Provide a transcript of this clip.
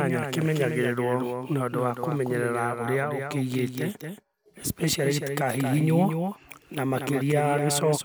nyanya kĩmenyagĩrĩrwo na ũndũ wa kũmenyerera ũrĩa ũkĩigĩte especially gĩtikahihinywo, na makĩria